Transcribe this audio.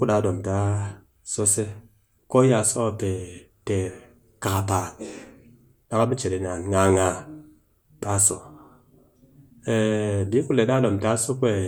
ku da a dom ta so se, ko ya so a pe ter kakapaat dang mop di chet a ni an gaa gaa baa a so pee bii ku le. daa dom ta sogwom